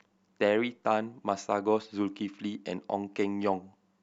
Terry Tan Masagos Zulkifli and Ong Keng Yong